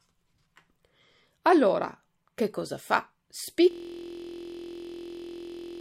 Allora, che cosa fa? Spicca